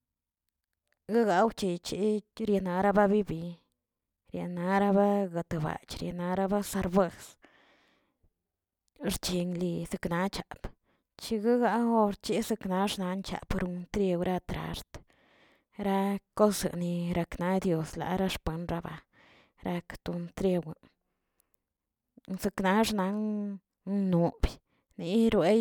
gawche chi kirianara babibi yennaraba de bachrina barsejuas xchengli saknaꞌchap, chigagocheg seknaxna charapontre noratraxt rakoseni rerakna diosna xaxpanraba, rakton triw, saknax xna wonobi niroey